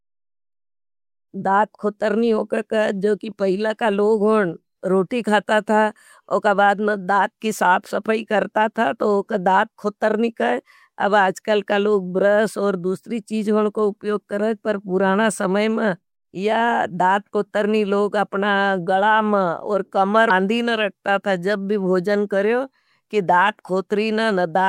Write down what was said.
दाथ खोतर नी ओका क़हत जो की पहिला का लोग रोटी खाता था, वोका बाद में दाथ की साप सपई करता था। तो वोका दाथ खोतर नी कर, अब आजकल का लोग ब्रस और दूसरी चीज होन को उप्योग करते हैं। पुराना समय में यह दाथ खोतर नी लोग अपना गड़ा में और कमर बांधी न रखता था। जब भी भोजन करेओ, कि दाथ खोतरी ना न